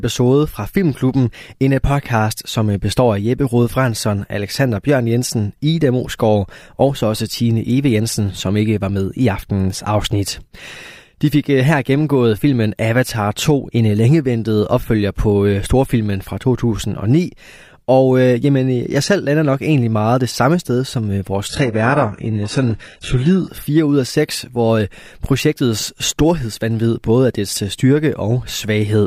episode fra Filmklubben, en øh, podcast, som øh, består af Jeppe Rode Fransson, Alexander Bjørn Jensen, Ida Mosgaard og så også Tine Eve Jensen, som ikke var med i aftenens afsnit. De fik her gennemgået filmen Avatar 2, en længeventet opfølger på storfilmen fra 2009, og øh, jamen, øh, jeg selv lander nok egentlig meget det samme sted som øh, vores tre værter. En øh, sådan solid 4 ud af 6, hvor øh, projektets storhedsvandvid både er dets øh, styrke og svaghed.